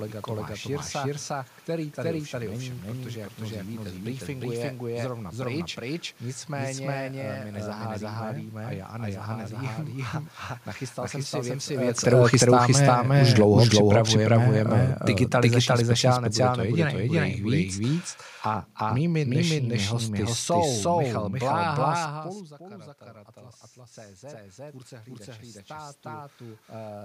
i kolega Tomáš Jirsa, který tady ovšem není, protože, jak mnozí víte, z briefingu je zrovna pryč, nicméně eh, my nezahálíme a já nezahálím a nachystal jsem si věc, eh, kterou chystáme už dlouho, připravujeme eh, digitalizační speciál, nebude to jediný, bude jich víc, a mými dnešními hosty jsou Michal Bláha, spoluzakladatel CZ, tvůrce hlídače státu, eh,